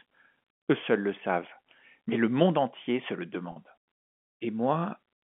seuls le savent, mais le monde entier se le demande. Et moi,